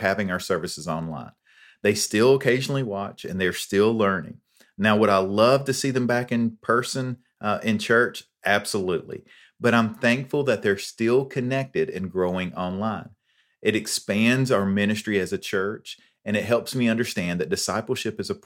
having our services online. They still occasionally watch and they're still learning. Now, would I love to see them back in person uh, in church? Absolutely. But I'm thankful that they're still connected and growing online. It expands our ministry as a church and it helps me understand that discipleship is a